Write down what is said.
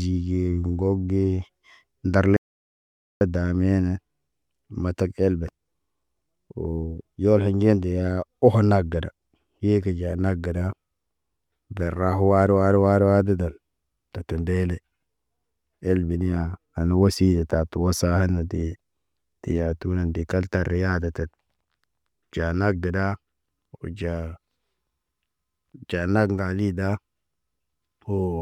gz, ŋgok ge ndarle dameene matak elben. Woo ɲoleɲ ɲelde yaa oho nagada, yeke ɟaa nag gadaa. Dara waru waru waru wadədə, ta tə ndeele. Eleni ya, an wosi de tab a tawasa hana dee dee yatuna de kalta riyada tə. ɟaa nag gədaa wo ɟaa. ɟaa nag ŋgalida, woo.